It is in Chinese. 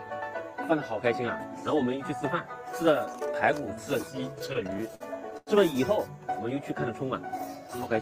放的好开心啊。然后我们又去吃饭，吃的排骨，吃的鸡，吃的鱼，吃了以后我们又去看了春晚。好开